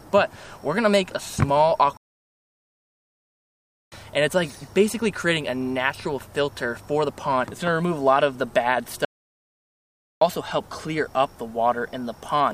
But we're gonna make a small aquaponic And it's like basically creating a natural filter for the pond. It's gonna remove a lot of the bad stuff also help clear up the water in the pond.